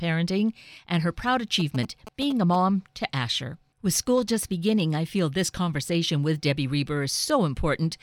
Parenting, and her proud achievement being a mom to Asher. With school just beginning, I feel this conversation with Debbie Reber is so important